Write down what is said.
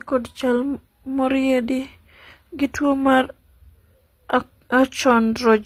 kod chal moriedi gi ne tuo mar Achondrogenesis